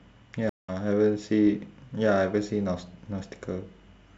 ya haven't see ya haven't see naus~ nausicaa